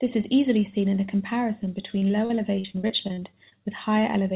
This is easily seen in the comparison between low-elevation Richland with higher elevation